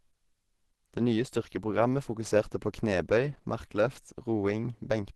Det nye styrkeprogrammet fokuserte på knebøy, markløft, roing,